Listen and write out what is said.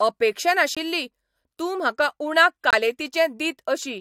अपेक्षा नाशिल्ली, तूं म्हाका उणाक कालेतीचें दित अशी